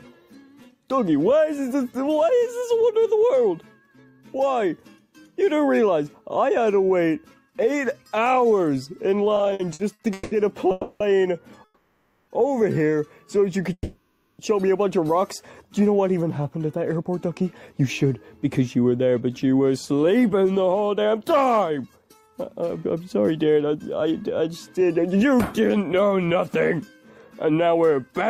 Dougie, why is this why is this a wonder of the world? Why? You don't realize I had to wait eight hours in line just to get a plane over here so you could show me a bunch of rocks. Do you know what even happened at that airport, Ducky? You should, because you were there, but you were sleeping the whole damn time. Uh, I, am I'm sorry, Dan. I, I, I just did. You didn't know nothing. And now we're abandoned